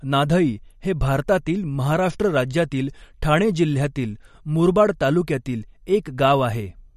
नाधई हे भारतातील महाराष्ट्र राज्यातील ठाणे जिल्ह्यातील मुरबाड तालुक्यातील एक गाव आहे.